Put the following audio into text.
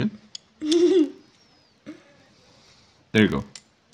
there you go.